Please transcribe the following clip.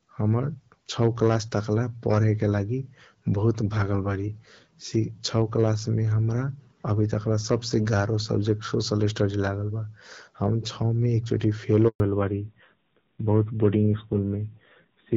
हाम्रा सओ क्लास टाकला पढे के लागि बहुत भगल बारी । सओ क्लास मे हाम्रा आवी टाकला सब से गारो सब्जेक्ट सोशल स्टडीस लगल बा । हम सओ मे एकचोटी फैल होयल बारी बहुत बोर्डिंग स्कूल मे